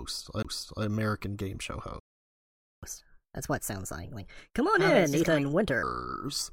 host, an American game show host. That's what sounds like. Like, come on oh, in, Ethan kind of... Winters.